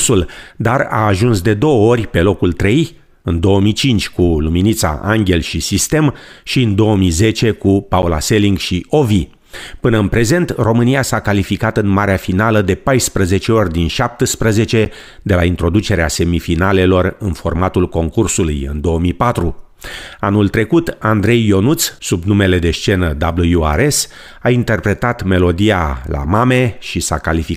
dar a ajuns de două ori pe locul 3, în 2005 cu Luminița Angel și Sistem și în 2010 cu Paula Selling și Ovi. Până în prezent, România s-a calificat în marea finală de 14 ori din 17 de la introducerea semifinalelor în formatul concursului în 2004. Anul trecut, Andrei Ionuț, sub numele de scenă WRS, a interpretat melodia la mame și s-a calificat